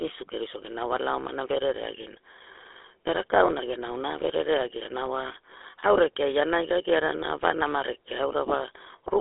Iesu Keriso gena wala omana verere agina na rakauna auna averere agiana wa au rekea iana ai ga giarana va nama rekea aura wa